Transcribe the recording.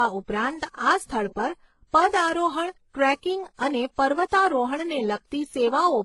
ઉપરાંત આ સ્થળ પર પદઆરોહણ, ટ્રેકિંગ અને પર્વતારોહણને લગતી સેવાઓ